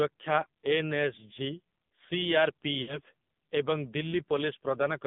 ସୁରକ୍ଷା NSG., CRPF. ଏବଂ Delhi police ପ୍ରଦାନ